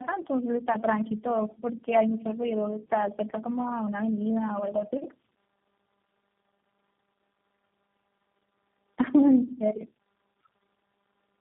entonces está tranqui todo, porque hay mucho ruido, está cerca como a una avenida o algo así. En serio.